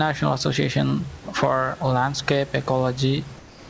International Association for Landscape Ecology